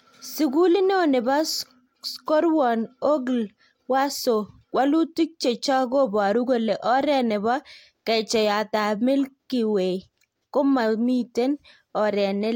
Sukulit neeo nebo Skowron / OGLE/Warsaw; walutik chechok kobaru kole oret nebo kechaiyat ab Milky Way komatiten oret ne